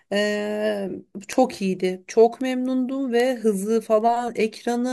E, çok iyiydi. Çok memnundum ve hızı falan, ekranı